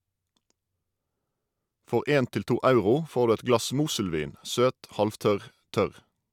For 1 til 2 euro får du et glass moselvin, søt, halvtørr, tørr.